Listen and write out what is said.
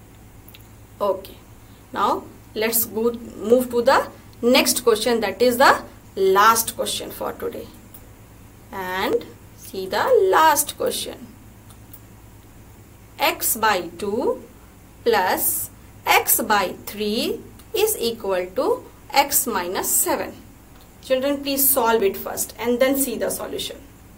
okay now let's go move to the next question that is the last question for today and see the last question x by 2 plus x by 3 is equal to x minus 7 children please solve it first and then see the solution